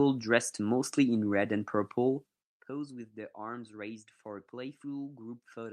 dressed mostly in red and purple pose with their arms raised for a playful group photo